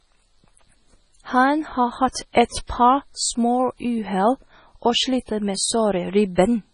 Han har hatt et par småuhell og sliter med såre ribben.